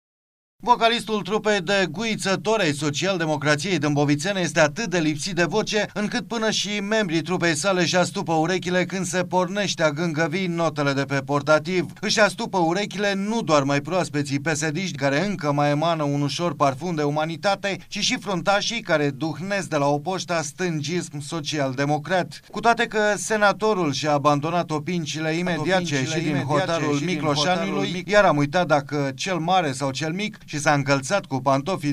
Vocalistul trupei de guițătorei social dâmbovițene este atât de lipsit de voce, încât până și membrii trupei sale își astupă urechile când se pornește a gângăvi notele de pe portativ. Își astupă urechile nu doar mai proaspeții pesediști care încă mai emană un ușor parfum de umanitate, ci și fruntașii care duhnesc de la opoșta stângism social-democrat. Cu toate că senatorul și-a abandonat opincile imediat ce a ieșit din hotarul Micloșanului, iar am uitat dacă cel mare sau cel mic și s-a încălțat cu pantofii